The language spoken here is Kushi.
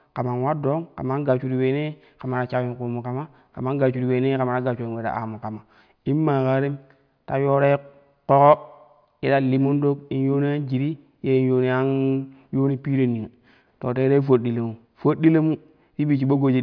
kaman ular dong kaman gashshuru uleenee shawin kumu kama, kaman gashshuru uleenee, kama gashshen ule ta aamu kama in maa kaa tem ta yoorai ƙoƙo ye ta li mandok in yoono an jiri yen yooni yani an pirre niyo to teerei foddilomu, foddilomu ti bi shiba goji